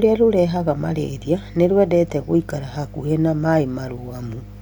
rũrĩa rũrehaga malaria nĩ rũendete gũikara hakuhĩ na maĩ marũgamu.